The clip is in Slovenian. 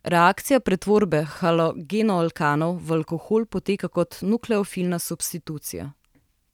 Reakcija pretvorbe halogenoalkanov v alkohole poteka kot nukleofilna substitucija.